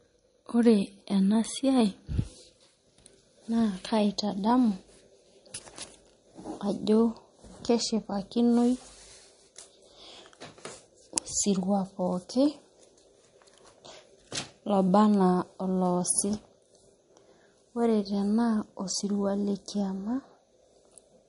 Ore ena siai naa kaitadamu ajo keshipakinoi osirua pookin lobaa enaa oloshi. Ore tenaa osirua le kiama